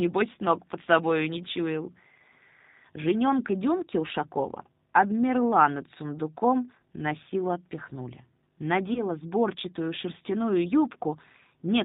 небось ног под собою не чуял. Жененка Демки Ушакова обмерла над сундуком, на силу отпихнули. Надела сборчатую шерстяную юбку,